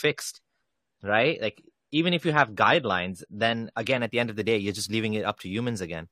fixed, right? Like even if you have guidelines, then again at the end of the day, you're just leaving it up to humans again,